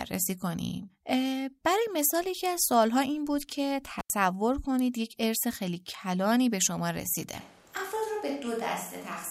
بررسی کنیم. برای مثال یکی از سالها این بود که تصور کنید یک ارث خیلی کلانی به شما رسیده. افراد رو به دو دسته تقسیم